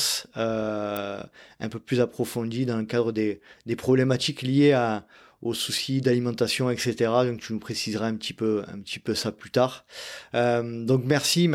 un peu plus approfondie dans le cadre des problématiques liées à aux soucis d'alimentation, etc. Donc tu nous préciseras un petit peu, un petit peu ça plus tard. Euh, donc merci,